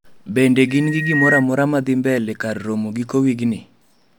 Gingi gimoramora madhii mbele kar romk giko wigni?